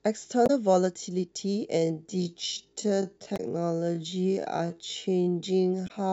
external volatility and digital technology are changing how